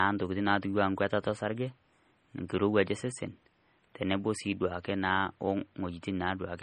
naa intokiting' naa enkuatata osarge enkirewuaj osesen teneboo naa sii oekeirmoyiaitin naa ake